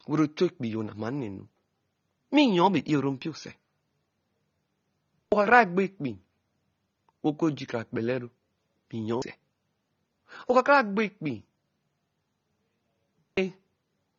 wɛ r’o chu ekpii yo nsma nne enu. Mɛ ayɔɔ bɛ i-o-ru mpio sɛ? Or ɔka kara gbo ekpii wɛ oku oji kara kpeleru. Oka kara gbo ekpii, wɛ